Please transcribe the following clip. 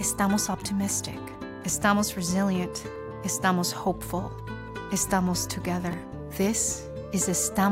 Estamos optimistic. Estamos resilient. Estamos hopeful. Estamos together. This is Estamos